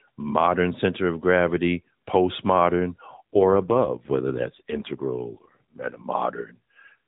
modern center of gravity, postmodern, or above, whether that's integral or metamodern.